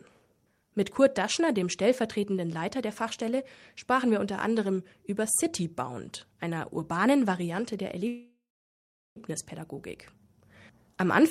Mit Kurt Daschner, dem stellvertretenden Leiter der Fachstelle, sprachen wir unter anderem über Citybound, einer urbanen Variante der Erlebnispädagogik. Am